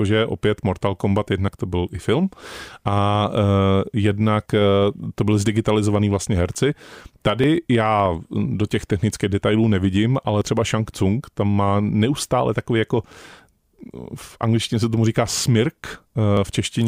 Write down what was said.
protože opět Mortal Kombat jednak to byl i film a uh, jednak uh, to byly zdigitalizovaný vlastně herci. Tady já do těch technických detailů nevidím, ale třeba Shang Tsung tam má neustále takový jako v angličtině se tomu říká smirk, eh, v češtině